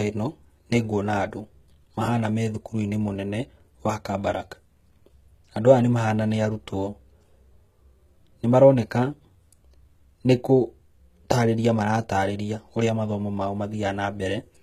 ĩno nĩ nguona andũ mahana me thukuru-inĩ mũnene wa Kabarak. Andũ aya nĩ mahana nĩ arutwo. Nĩ maroneka nĩ gũtarĩria maratarĩria ũrĩa mathomo maao mathiaga nambere